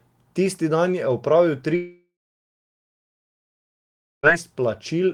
Tisti dan je opravil tri petnajst plačil